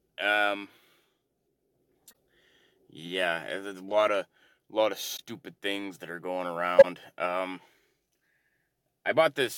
um, yeah there's a lot of a lot of stupid things that are going around um, i bought this